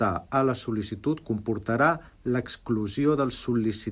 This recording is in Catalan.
a la sol·licitud comportarà l'exclusió del sol·licitant.